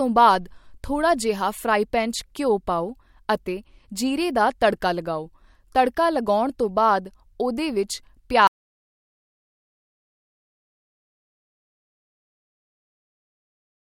ਤੋਂ ਬਾਅਦ ਥੋੜ੍ਹਾ ਜਿਹਾ ਫਰਾਈਪੈਨ 'ਚ ਘਿਉ ਪਾਓ ਅਤੇ ਜ਼ੀਰੇ ਦਾ ਤੜਕਾ ਲਗਾਓ ਤੜਕਾ ਲਗਾਉਣ ਤੋਂ ਬਾਅਦ ਉਹਦੇ ਵਿੱਚ ਪਿਆਜ਼ ਟਮਾਟਰ